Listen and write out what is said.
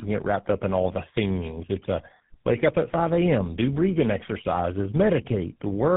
get wrapped up in all the things. It's a wake up at 5 a.m., do breathing exercises, meditate, work